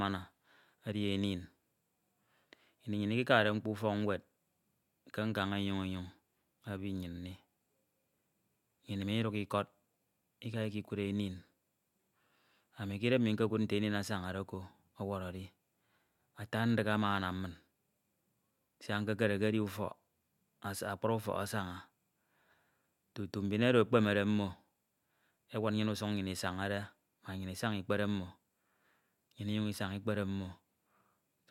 nkamana edi enin. Ini nnyin ikikade mkpo ufọk ñwed ke nkañ enyoñ enyoñ ebi nnyin mi. Nnyin imiduk ikọd ika ikokud enin. Ami k'idem mmi nkud note enin asañade ko edi ata ndik amanam min siak nkekere ke edi ufọk akpri ufọk asaña tutu mbin oro ekpemede ewud nnyin usuñ nnyin isañade mak nnyin isaña ikpere mme nnyin inyuñ isaña ikpere mmo